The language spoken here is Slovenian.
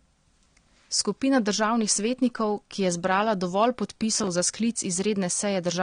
Skupina državnih svetnikov, ki je zbrala dovolj podpisov za sklic izredne seje